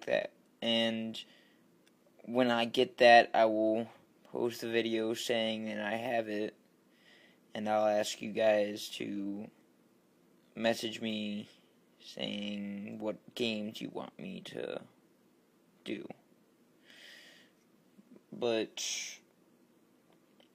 that. And when I get that, I will post the video saying that I have it, and I'll ask you guys to message me saying what games you want me to do. But